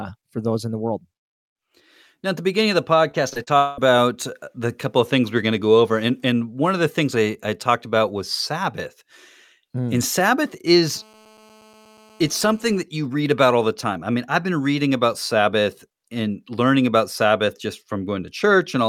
for those in the world. Now, at the beginning of the podcast, I talked about the couple of things we are going to go over, and and one of the things I, I talked about was Sabbath Mm. And Sabbath is it's something that you read about all the time. I mean, I've been reading about Sabbath and learning about Sabbath just from going to church and all